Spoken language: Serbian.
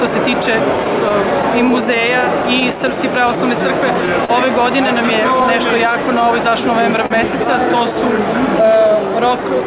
se tiče e, i muzeja i Srpske pravoslavne crkve. Ove godine nam je nešto jako novo izašlo novembra meseca, to su e, rok,